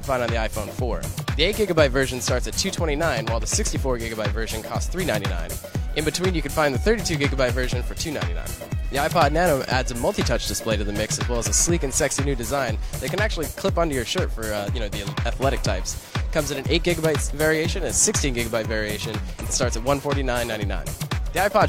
find on the iPhone 4. The 8GB version starts at $229, while the 64GB version costs $399. In between, you can find the 32GB version for $299. The iPod Nano adds a multi-touch display to the mix, as well as a sleek and sexy new design that can actually clip onto your shirt for uh, you know the athletic types. Comes in an 8GB variation, a 16GB variation, and starts at $149.99. The iPod